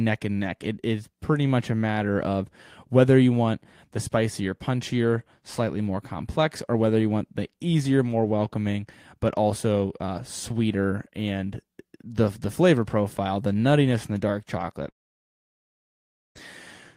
neck and neck. It is pretty much a matter of whether you want the spicier, punchier, slightly more complex, or whether you want the easier, more welcoming, but also uh, sweeter and the the flavor profile, the nuttiness and the dark chocolate,